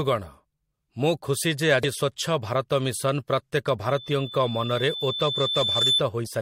ମୁଁ ଖୁସି ଯେ ଆଜି ସ୍ୱଚ୍ଛ ଭାରତ ମିଶନ ପ୍ରତ୍ୟେକ ଭାରତୀୟଙ୍କ ମନରେ ଓତପ୍ରୋତ ଭାବେ ଜଡ଼ିତ ହୋଇସାରିଛି